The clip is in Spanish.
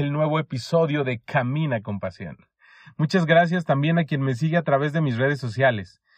el nuevo episodio de Camina con Pasión. Muchas gracias también a quien me sigue a través de mis redes sociales